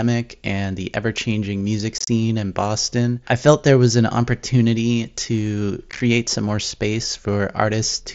and the ever changing music scene in Boston, I felt there was an opportunity to create some more space for artists